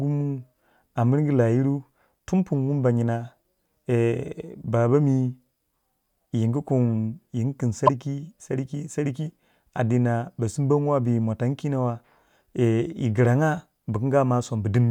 mu a miringi layiru tun pun wuni ba nyina baba mi yigu kun yin kun sarki sarki sarki a dina besimbawa bu yi motan kino wa yi giyanya bu kanga wa sombu dinmi